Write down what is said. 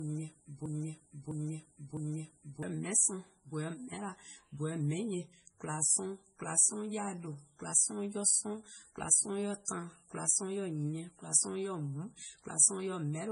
'yor :meheh' 'sorn, :bhue' 'yor :meheh'na, :bhue' 'yor :meheh' nyieh :kwlaa 'sororn', :kwlaa 'yor-eh :due', kwlaa 'sororn' 'yor 'sororn, :kwlaa 'sororn 'yor taan, :kwlaa 'sororn 'yor nyieh, :kwlaa 'sororn 'yor :mm, :kwlaa 'sororn 'yor :meheh'lo:,